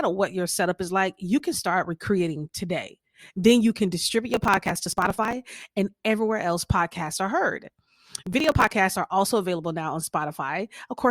what your setup is like, you can start recreating today. Then you can distribute your podcast to Spotify and everywhere else podcasts are heard. Video podcasts are also available now on Spotify. Of course,